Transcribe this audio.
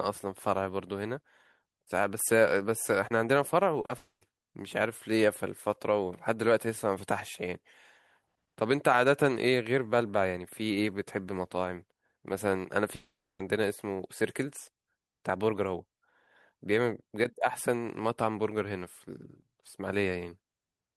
اصلا فرع برضو هنا ساعة- بس بس احنا عندنا فرع وقفل مش عارف ليه قفل فترة ولحد دلوقتي لسه ما فتحش يعني طب انت عادة ايه غير بلبع يعني في ايه بتحب مطاعم مثلا انا في عندنا اسمه سيركلز بتاع برجر هو بيعمل بجد احسن مطعم برجر هنا في ال- في اسماعيليه يعني